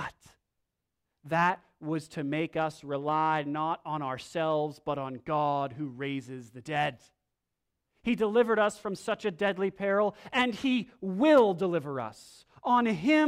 But that was to make us rely not on ourselves, but on God who raises the dead. He delivered us from such a deadly peril, and He will deliver us. On Him